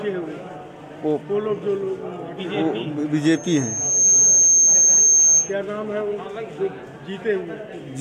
है वो वो लोग जो लोग बीजेपी हैं क्या नाम है वो जीते हुए